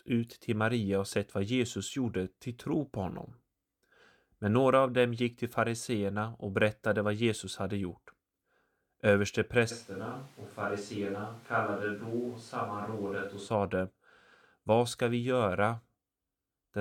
ut till Maria och sett vad Jesus gjorde, till tro på honom. Men några av dem gick till fariseerna och berättade vad Jesus hade gjort. Överste prästerna och fariseerna kallade då samman rådet och sade Vad ska vi göra? Den